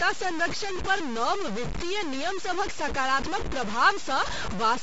सँरक्षण पर नव वित्तीय नियमसभक सकारात्मक प्रभावसँ वास्तव